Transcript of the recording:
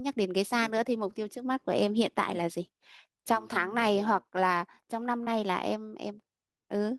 nhắc đến cái xa nữa thì mục tiêu trước mắt của em hiện tại là gì trong tháng này hoặc là trong năm nay là em em ừ